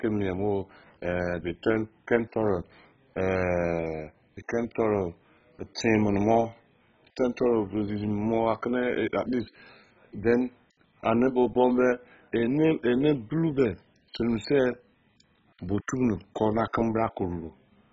ke mien nu eh ken toro eh ten mini mo ake ne atleast, then ane bo me ene bolou be seri mo se bo tu nu cover keme bra koro ro